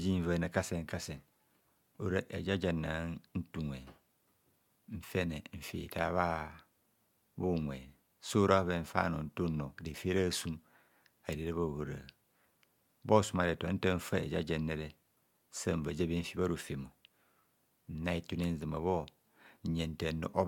ja in vana kasen kasen ora eja janna nte unwe nfene nfi hitar bhunwe so ra oven fa num ntunnor refet assum hare ra bha ohora bhosumareton ntan fa eja jene sanva je bhinfi bha rofem nna itune nzama bho nyen tarnor